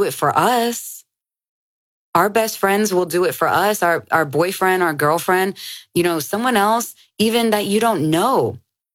it for us. Our best friends will do it for us, our, our boyfriend, our girlfriend, you know, someone else, even that you don't know.